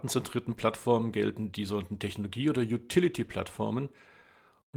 datenzentrierten Plattformen gelten die sogenannten Technologie- oder Utility-Plattformen. Und